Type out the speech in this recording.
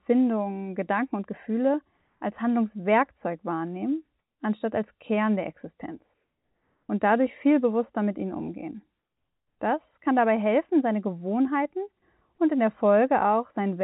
Empfindungen, Gedanken und Gefühle als Handlungswerkzeug wahrnehmen, anstatt als Kern der Existenz und dadurch viel bewusster mit ihnen umgehen. Das kann dabei helfen, seine Gewohnheiten und in der Folge auch sein